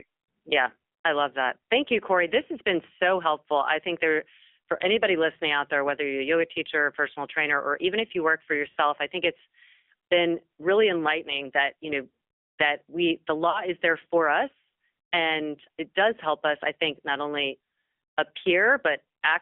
Yeah, I love that. Thank you, Corey. This has been so helpful. I think there, for anybody listening out there, whether you're a yoga teacher, a personal trainer, or even if you work for yourself, I think it's been really enlightening that, you know, that we, the law is there for us. And it does help us, I think, not only appear, but act